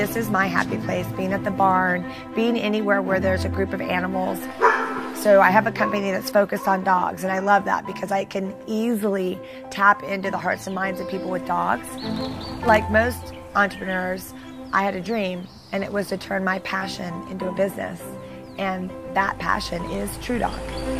This is my happy place, being at the barn, being anywhere where there's a group of animals. So I have a company that's focused on dogs, and I love that because I can easily tap into the hearts and minds of people with dogs. Like most entrepreneurs, I had a dream, and it was to turn my passion into a business. And that passion is TruDog.